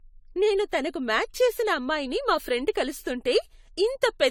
నేను తనకు మ్యాచ్ చేసిన అమ్మాయిని మా ఫ్రెండ్ కలుస్తుంటే, ఇంత